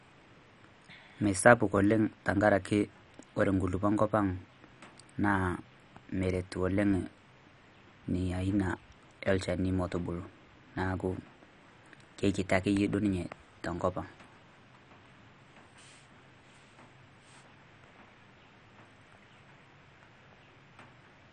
Mesapuk oleng tenkarake ore inkulukuok enkop ang naa meret oleng inia aina olchani metubulu, neaku kekiti akeyie duo ninye tenkop ang.